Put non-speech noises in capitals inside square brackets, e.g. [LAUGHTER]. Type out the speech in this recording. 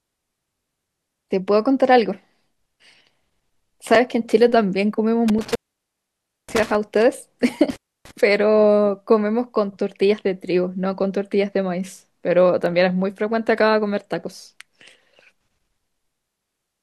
¿Te puedo contar algo? Sabes que en Chile también comemos a ustedes, [LAUGHS] pero comemos con tortillas de trigo, no con tortillas de maíz. Pero también es muy frecuente acá comer tacos.